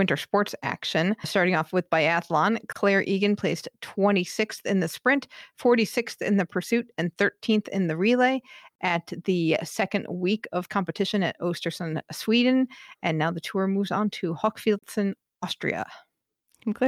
winter sports action. Starting off with biathlon, Clare Egan placed 26th in the sprint, 46th in the pursuit, and 13th in the relay at the second week of competition at Ostersund, Sweden. And now the tour moves on to Hochfilzen, Austria. I'm glad